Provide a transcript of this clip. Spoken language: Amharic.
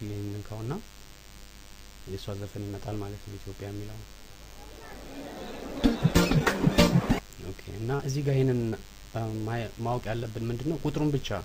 ንንካው ና የእሷ ዘፈን ይመጣል ማለት ነው። ኢትዮጵያ የሚለው ኦኬ እና እዚህ ጋር ይህንን ማወቅ ያለብን ምንድን ነው ቁጥሩን ብቻ